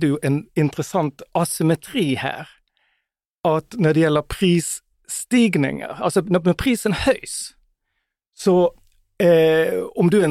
det ju en intressant asymmetri här. Att när det gäller prisstigningar, alltså när prisen höjs, så eh, om du är en